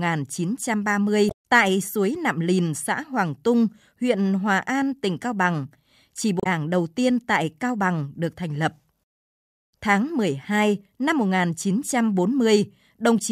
1930, tại suối Nạm Lìn, xã Hoàng Tung, huyện Hòa An, tỉnh Cao Bằng, chỉ bộ đảng đầu tiên tại Cao Bằng được thành lập. Tháng 12 năm 1940, đồng chí